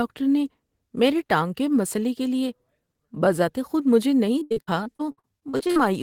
doctor نے میری ٹانگ کے مسئلے کے لیے بذات خود مجھے نہیں دیکھا تو مجھے مایوسی